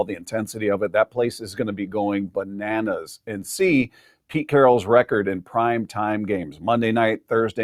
the intensity of it. That place is going to be going bananas. And C, Pete Carroll's record in prime time games Monday night, Thursday